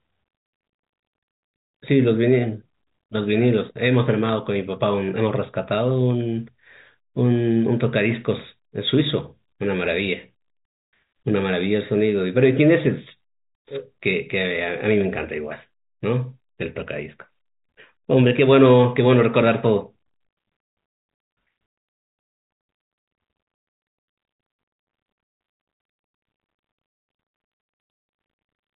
Sí, los vinilos. Los vinilos. Hemos armado con mi papá un, hemos rescatado un, un, un tocadiscos eh, suizo. Una maravilla. Una maravilla el sonido. Y- Pero tiene ese tss, tss que, que a, a mí me encanta igual, ¿no? El tocadiscos. Hombre, qué bueno, qué bueno recordar todo.